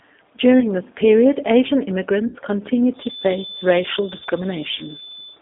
During this period, Asian immigrants continued to face racial discrimination.